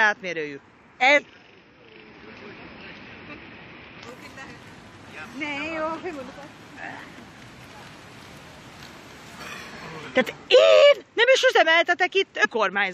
átmérőjű, ez Ne, jó, Tehát én nem is üzemeltetek itt önkormányzatot.